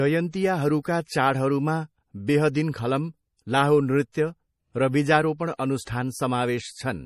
जयन्तियाहरूका चाडहरूमा बेहदिनखलम, लाहो नृत्य र बीजारोपण अनुष्ठान समावेश छन्।